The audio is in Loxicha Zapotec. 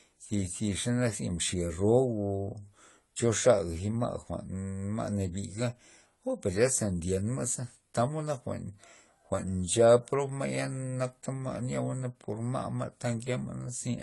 Zi- zi xanak zi mxia ro o cho xaja thi ma' jwa'n ma' nabija o per zyasa ndyen ma'za tamod nak jwa'n ncha prob ma'ya, nat ma' nyeo por ma'-ma' nkeo ze na ze